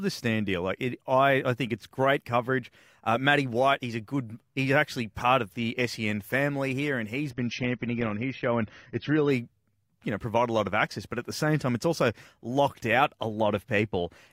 the Stan deal. Like, it, I I think it's great coverage. Uh, Matty White, he's a good. He's actually part of the SEN family here, and he's been championing it on his show, and it's really. You know, provide a lot of access, but at the same time, it's also locked out a lot of people.